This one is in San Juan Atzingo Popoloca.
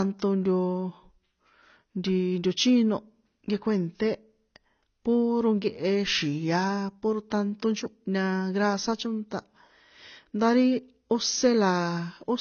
tanto ntoooo, ti nto chino, nkekuènṭé, puro nkehe xi̱a, puro tanto nchónhña grasa chónṭa, ndá ri ósé laaaaa,